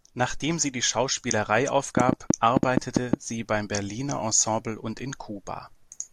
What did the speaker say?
Nachdem sie die Schauspielerei aufgab, arbeitete sie beim Berliner Ensemble und in Kuba.